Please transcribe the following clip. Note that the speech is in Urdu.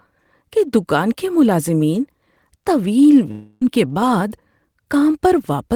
کہ دکان کے ملازمین طویل کے بعد کام پر واپس